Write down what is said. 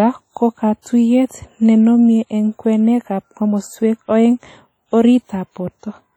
ko katuyet nemomie en kwenet ak komoswek oeng en oritit ab borto